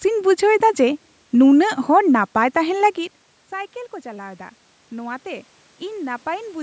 ᱠᱩᱥᱤᱧ ᱵᱩᱡᱷᱟᱹᱣ ᱫᱟ ᱡᱮ, ᱱᱩᱱᱟᱹᱜ ᱦᱚᱲ ᱱᱟᱯᱟᱭ ᱛᱟᱦᱮᱱ ᱞᱟᱹᱜᱤᱫ ᱥᱟᱭᱠᱤᱞ ᱠᱚ ᱪᱟᱞᱟᱣ ᱮᱫᱟ ᱾ ᱱᱚᱣᱟᱛᱮ ᱛᱮ ᱤᱧ ᱱᱟᱯᱟᱭ ᱤᱧ